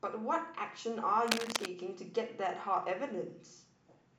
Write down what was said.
but what action are you taking to get that hard evidence